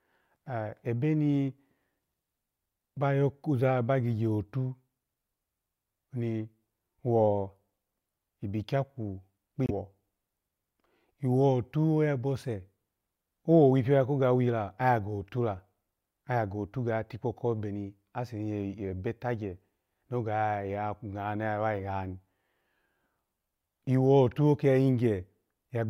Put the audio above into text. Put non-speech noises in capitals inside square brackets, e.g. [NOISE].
[HESITATION] ebe ni ba ginyahe out ni wo ibigya ku kpiwo, iwo atu bi oyabosu, owowi pi oya yimu kowila oga ga atula, oya ga tikpo kepeniase niye ba tagye noga ngma wa yi ha ni. Iwo otun oya yigye ya